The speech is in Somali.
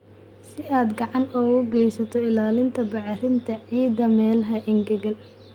Si aad gacan uga geysato ilaalinta bacrinta ciidda meelaha engegan.